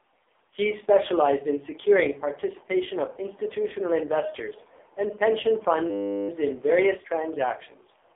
He specialized in securing participation of institutional investors and pension funds in various transactions.